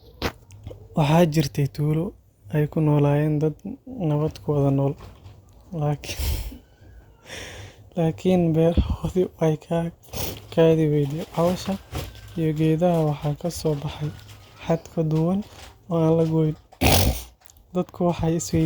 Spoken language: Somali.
Waxaa jiirte tuulo ay ku noolayeen dad nabaad kuwada nool laakin laakin beerahooda eykaa kaadi weysee coows aah iyo geedaha waxaa kasoo baxaay xad kaduuwan inn laga weydiiyo dadka waxaay